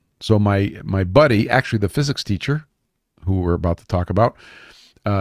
So my my buddy, actually the physics teacher, who we're about to talk about, uh,